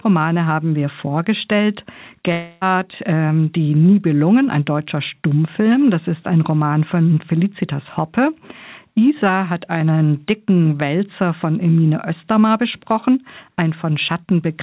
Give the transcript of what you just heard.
Romane haben wir vorgestellt. Gerhard, ähm, Die Nibelungen, ein deutscher Stummfilm. Das ist ein Roman von Felicitas Hoppe. Isa hat einen dicken Wälzer von Emine Östermar besprochen, ein von Schatten